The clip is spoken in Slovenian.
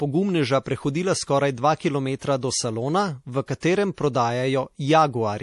pogumneža prehodila skoraj dva kilometra do salona, v katerem prodajajo jaguarje.